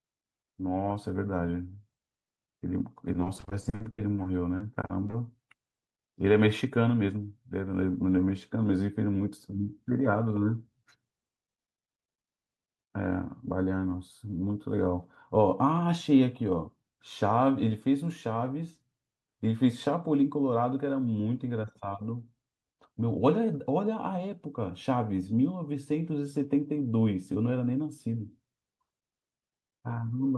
Nossa, é verdade. Ele, ele- nossa, faz tempo que ele morreu, né? Caramba. Ele é mexicano mesmo. Ele é, ele é mexicano mesmo. Ele fez muitos feriados, né? É, Baianos. Muito legal. Ó, ah, achei aqui, ó. Chaves, ele fez um Chaves. Ele fez Chapolin Colorado, que era muito engraçado. Meu, olha, olha a época, Chaves, 1972. Eu não era nem nascido. Caramba,